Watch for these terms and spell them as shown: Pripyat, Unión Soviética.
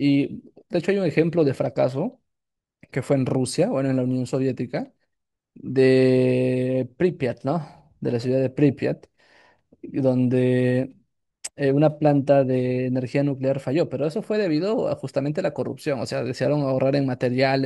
Y de hecho hay un ejemplo de fracaso que fue en Rusia, bueno, en la Unión Soviética, de Pripyat, ¿no? De la ciudad de Pripyat, donde eh, una planta de energía nuclear falló, pero eso fue debido a justamente la corrupción, o sea, desearon ahorrar en materiales,